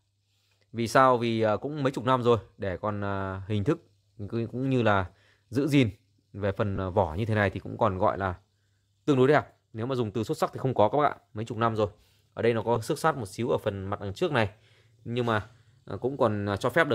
Vì sao? Vì à, cũng mấy chục năm rồi để còn à, hình thức cũng như là giữ gìn về phần vỏ như thế này thì cũng còn gọi là tương đối đẹp. Nếu mà dùng từ xuất sắc thì không có các bạn, mấy chục năm rồi. Ở đây nó có xước sát một xíu ở phần mặt đằng trước này. Nhưng mà cũng còn cho phép được